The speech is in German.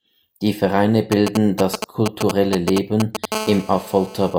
Die Vereine bilden das kulturelle Leben im Affolterbach.